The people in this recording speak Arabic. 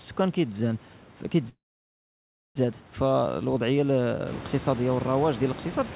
السكان كيتزاد فكيتزاد فالوضعيه الاقتصاديه والرواج ديال الاقتصاد